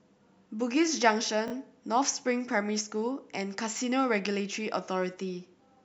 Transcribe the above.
Bugis Junction North Spring Primary School and Casino Regulatory Authority